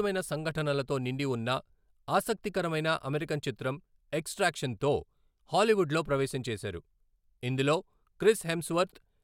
సంఘటనలతో నిండి ఉన్న ఆసక్తికరమైన అమెరికన్ చిత్రం ఎక్సట్రాక్షన్ తో హాలీవుడ్ లో ప్రవేశం చేసారు, ఇందులో క్రిస్ హెమ్స్వర్త్,